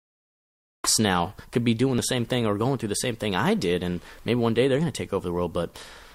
class now could be doing the same thing or going through the same thing I did. And maybe one day they're going to take over the world. But